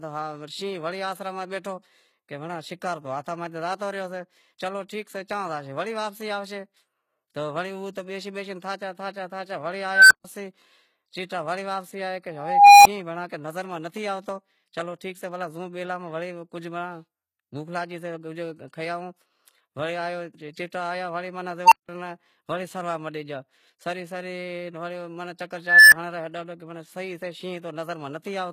تو شینہں وڑے آسرا ماہ بیٹھو کہ شیکار تو ہاتھاں ماں زاتو رہیو سے چلو ٹھیک سے چاں زاشیں وڑی واپسی آوشیں تو او ات بیشے بیشے تھاچا، تھاچا تھاچا تو وڑے آیا واپسی شینہں تو نظر ماہ نتھی آوتو چلو ٹھیک سے زووں تو وڑے ماناں کجھ مناں بوکھ لاگی شے کجھ کھئے آووں وڑے آیا چھیٹا آیا زووں وڑے سروا مٹے گیا سری سری سری وڑے چکر ہنڑے وڑی صحیح سے شینہں تو نظر ماہ نتھی آوتو